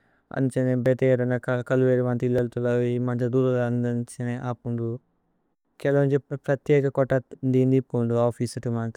അന്ഛ നേ ബേതക്ല ന കലുവേരി മന്ത। ഇല്ലല് തുലൈ മാന്ത ദുധുര അന്ഛ നേ അപുന്ദു। കേഅല ഉന്ജേ പ്രത്യേക കോത ദിന്ദിപ്പുന്ദു ഓഫിസിത। മാന്ത